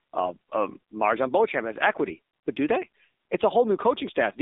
uh, and um, MarJon has equity, but do they? It's a whole new coaching staff.